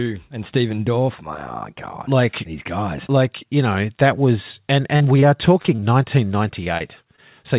and Stephen Dorff. My oh god, like these guys, like you know that was, and and we are talking 1998. So